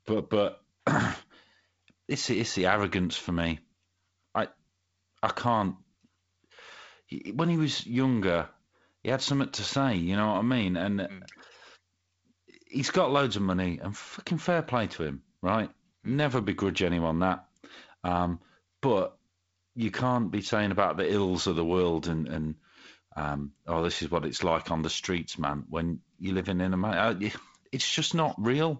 But but it's it's the arrogance for me. I I can't. When he was younger, he had something to say. You know what I mean? And mm. he's got loads of money, and fucking fair play to him, right? Hmm. Never begrudge anyone that. Um, but you can't be saying about the ills of the world and and um, oh, this is what it's like on the streets, man. When you're living in a man, uh, it's just not real.